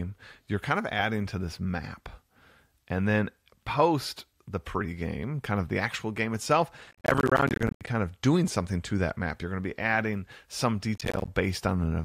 you're kind of adding to this map. And then post the pregame, kind of the actual game itself, every round you're going to be kind of doing something to that map. You're going to be adding some detail based on an